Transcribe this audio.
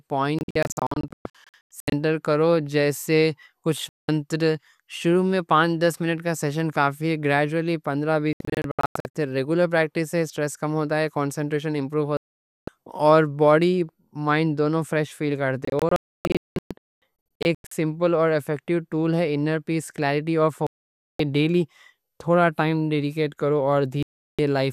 پوائنٹ یا ساؤنڈ پر سینٹر کرو، جیسے کچھ منتر۔ شروع میں پانچ دس منٹ کا سیشن کافی ہے، گریجولی پندرہ بیس منٹ بڑھا سکتے۔ ریگولر پریکٹس سے سٹریس کم ہوتا ہے، کونسنٹریشن امپروو ہوتا اور باڈی مائنڈ دونوں فریش فیل کرتے۔ اوور آل میڈیٹیشن ایک سمپل اور ایفیکٹیو ٹول ہے، انر پیس، کلاریٹی اور لیے۔ ڈیلی تھوڑا ٹائم ڈیڈیکیٹ کرو، اور دھیرے دھیرے لائف